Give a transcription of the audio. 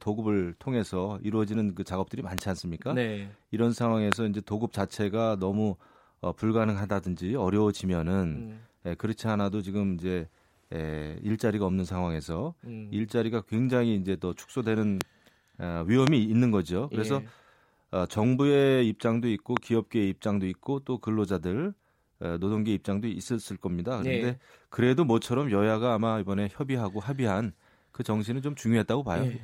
도급을 통해서 이루어지는 그 작업들이 많지 않습니까? 네. 이런 상황에서 이제 도급 자체가 너무 어, 불가능하다든지 어려워지면은 음. 예, 그렇지 않아도 지금 이제 예, 일자리가 없는 상황에서 음. 일자리가 굉장히 이제 더 축소되는 어, 위험이 있는 거죠. 그래서 예. 어, 정부의 입장도 있고 기업계의 입장도 있고 또 근로자들 어, 노동계 입장도 있었을 겁니다. 네. 그런데 네. 그래도 모처럼 여야가 아마 이번에 협의하고 합의한 그 정신은 좀 중요했다고 봐요. 네.